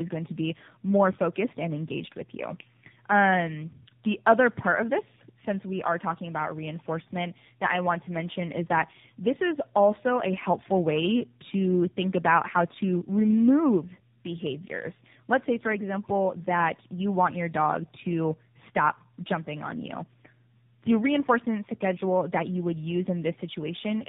going to be more focused and engaged with you. Um, the other part of this, since we are talking about reinforcement, that I want to mention is that this is also a helpful way to think about how to remove behaviors. Let's say, for example, that you want your dog to stop jumping on you. The reinforcement schedule that you would use in this situation